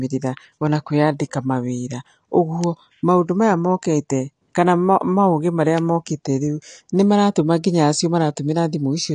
ona kwĩyandĩka mawĩra. Ũguo maũndũ maya mokĩte kana maũgĩ marĩa mokĩte rĩu nĩ maratũma nginya acio maratũmĩra thimũ icio